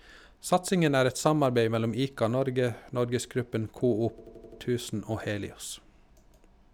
Satsingen er et samarbeid mellom ICA-Norge, NorgesGruppen, Coop, 1000 og Helios.